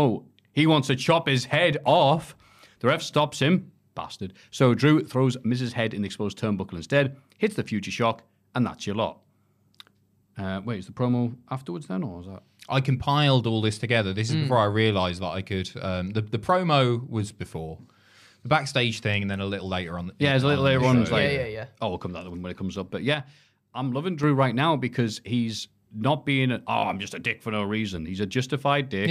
no, he wants to chop his head off. The ref stops him, bastard. So Drew throws Miz's Head in the exposed turnbuckle instead, hits the future shock, and that's your lot. Uh, wait, is the promo afterwards then, or is that? I compiled all this together. This is mm. before I realised that I could. Um, the the promo was before the backstage thing, and then a little later on. The, yeah, it's a little um, later on. yeah, yeah, yeah. Oh, we'll come to that when it comes up. But yeah, I'm loving Drew right now because he's not being a, oh I'm just a dick for no reason. He's a justified dick.